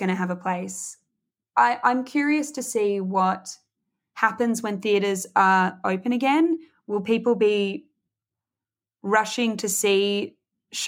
going to have a place. I, I'm curious to see what happens when theatres are open again. Will people be rushing to see